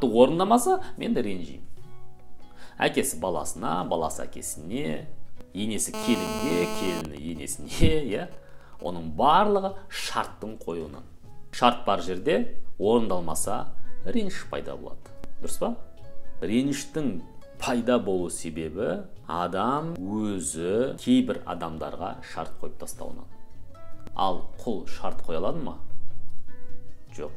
орындамаса мен де ренжимін әкесі баласына баласы әкесіне енесі келінге келіні енесіне иә оның барлығы шарттың қоюынан шарт бар жерде орындалмаса реніш пайда болады дұрыс па реніштің пайда болу себебі адам өзі кейбір адамдарға шарт қойып тастауынан ал құл шарт қоя алады ма жоқ